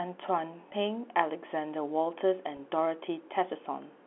Thuan Heng Alexander Wolters and Dorothy Tessensohn